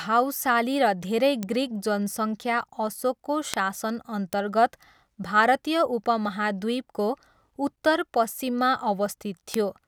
प्रभावशाली र धेरै ग्रिक जनसङ्ख्या अशोकको शासनअन्तर्गत भारतीय उपमहाद्वीपको उत्तरपश्चिममा अवस्थित थियो,